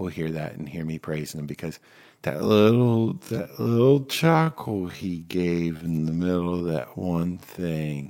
will hear that and hear me praising him because that little that little chuckle he gave in the middle of that one thing